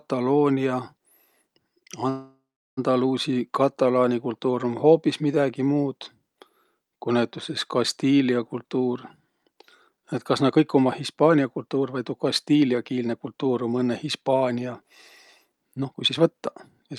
Kalaloonia, andaluusi, katalaani kultuuri um hoobis midägi muud, ku näütüses kastiilia kultuur. Et kas naaq kõik ummaq hispaania kultuur vai tuu kastiiliakiilne kultuur um õnnõ hispaania? Noh, kuis sis võttaq? Ja